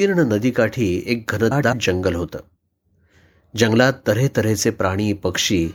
नदीकाठी एक घनदाट जंगल होतं जंगलात तऱ्हेतऱ्हेचे प्राणी पक्षी